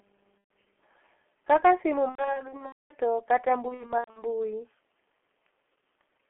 Kaka simu mag ng’ato kata mbui mag mbui,